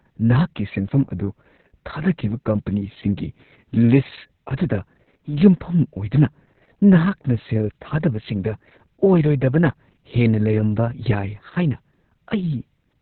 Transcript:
ꯅꯍꯥꯛꯀꯤ ꯁꯦꯟꯐꯝ ꯑꯗꯨ ꯊꯥꯗꯈꯤꯕ ꯀꯝꯄꯅꯤꯁꯤꯡꯒꯤ ꯂꯤꯁꯠ ꯑꯗꯨꯗ ꯌꯨꯝꯐꯝ ꯑꯣꯏꯗꯨꯅ, ꯅꯍꯥꯛꯅ ꯁꯦꯜ ꯊꯥꯗꯕꯁꯤꯡꯗ ꯑꯣꯏꯔꯣꯏꯗꯕꯅ ꯍꯦꯟꯅ ꯂꯩꯔꯝꯕ ꯌꯥꯏ ꯍꯥꯏꯅ ꯑꯩ